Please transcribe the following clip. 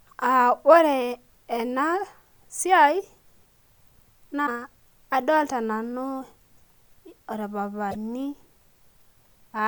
Uh ore ena siai adolta nanu orpapaini